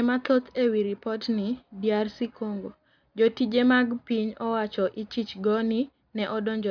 mathoth ewi ripotni DR Congo: jotije mag piny owacho ichich go ni ne odonjore